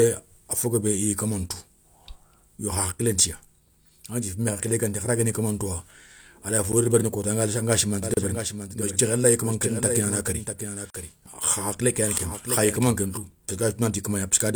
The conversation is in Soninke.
a fo guébé iyi kaman tou yo kha hakhilén tiya, aŋatou founbé hakhilé gantéye har gui kamman touwa a rawa rini fo débéri kota anga simana anta débérini wathia diékhé layi i kaman ntakini a na kéri, kha hakhilé ké yani kéŋa khayi kamma nke ntou, nké nké ayatou nanti kama gnana parceque